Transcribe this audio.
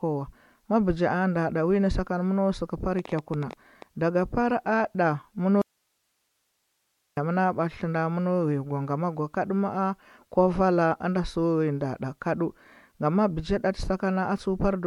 ko wa ma bɚgi a nda wi nɚ sakana mɚno sɚkɚ pa kok u na daga a ɗa mɚno mɚna batlitɚ nda mɚno hghea go ngama go kaɗu ma. a kwa vala ɚnda sɚu o nda ɗa kaɗu ngama bɚgi ɗati sakana a atsuɚ par do